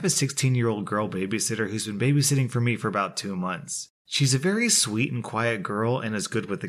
a 16 year old girl babysitter who's been babysitting for me for about two months. She's a very sweet and quiet girl and is good with the